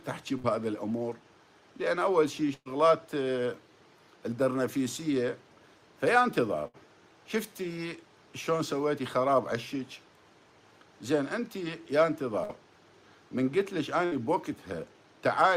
تحكي بهذا الامور لان اول شيء شغلات آه، الدرنفيسيه فيا انتظار شفتي شلون سويتي خراب عشك زين انت يا انتظار من قلت لك انا بوقتها تعالي